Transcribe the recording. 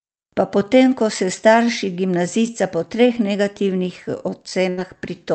Pa potem ko se starši gimnazijca po treh negativnih ocenah